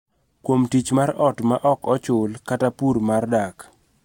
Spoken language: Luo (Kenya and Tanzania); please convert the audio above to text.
Kuom tich mar ot ma ok ochul kata pur mar dak.